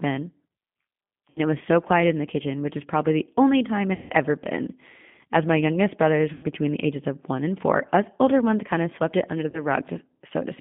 been. it was so quiet in the kitchen, which is probably the only time it ever been. As my youngest brothers between the ages of one and four, us older ones kind of swept it under rug, so to